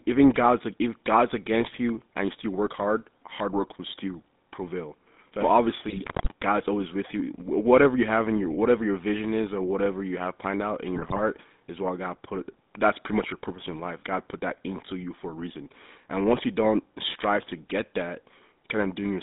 even God's like if God's against you and you still work hard, hard work will still prevail. Thanks. But obviously, God's always with you. Whatever you have in your whatever your vision is or whatever you have planned out in your heart is what God put. That's pretty much your purpose in life. God put that into you for a reason. And once you don't strive to get that, kind of doing